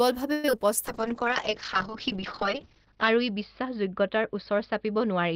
দুৰ্বলভাৱে উপস্থাপন কৰা এক সাহসী বিষয় আৰু ই বিশ্বাসযোগ্যতাৰ ওচৰ চাপিব নোৱাৰিলে।